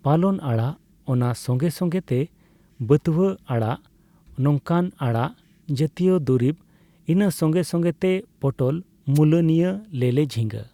ᱯᱟᱞᱚᱱ ᱟᱲᱟᱜ, ᱚᱱᱟ ᱥᱚᱸᱜᱮᱼᱥᱚᱸᱜᱮ ᱛᱮ ᱵᱷᱟᱹᱛᱣᱟᱹ ᱟᱲᱟᱜ᱾ ᱱᱚᱝᱠᱟᱱᱟᱜ ᱟᱲᱟᱜ ᱡᱟᱛᱤᱭᱚ ᱫᱩᱨᱤᱵ ᱤᱱᱟᱹ ᱥᱚᱸᱜᱮᱼᱥᱚᱸᱜᱮ ᱛᱮ ᱯᱚᱴᱚᱞ, ᱢᱩᱞᱳ ᱱᱤᱭᱟᱹ ᱞᱮᱞᱮ ᱡᱷᱤᱸᱜᱟᱹ